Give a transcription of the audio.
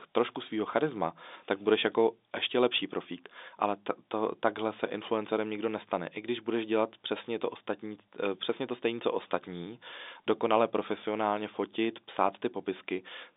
trošku svého charisma, tak budeš jako ještě lepší profík. Ale t- to, takhle se influencerem nikdo nestane. I když budeš dělat přesně to ostatní, eh, přesně to stejné, co ostatní, dokonale profesionálně fotit, psát ty popisky,